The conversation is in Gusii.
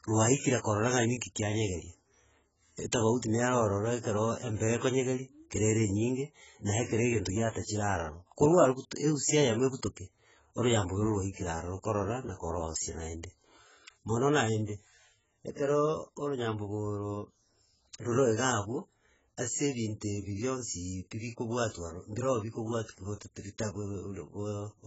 rwaikire korora ng'a nki kianyegeria. Etabauti nero ororo ekero embeyo ekonyegeri kera ere enyinge, na ekera egento giatachire ororo, korwa arurbt eusi eyemo ebutoke, oronyambobe oro rwaikire aro korora nakorosia naende. Mono naende, ekerooo oronyambobe orooo rore iga abwo ase ebinto ebi bionsiii pi bikobwatwa aroro, mbiro bikobwatu ki booo